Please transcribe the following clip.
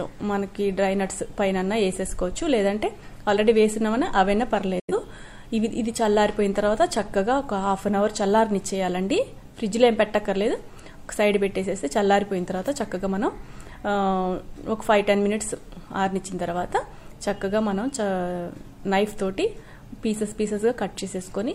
మనకి dry nuts పైన వేసేసుకోవచ్చు లేదంటే ఆల్రెడీ వేసినామన్నా అవైనా పర్లేదు ఇవి ఇది చల్లారిపోయిన తర్వాత చక్కగా ఒక హాఫ్ అన్ అవర్ చల్లారినిచ్చేయాలండి ఫ్రిడ్జ్లో ఏం పెట్టక్కర్లేదు ఒక సైడ్ పెట్టేసేస్తే చల్లారిపోయిన తర్వాత చక్కగా మనం ఒక ఫైవ్ టెన్ మినిట్స్ ఆరినిచ్చిన తర్వాత చక్కగా మనం చ నైఫ్ తోటి పీసెస్ పీసెస్గా కట్ చేసేసుకొని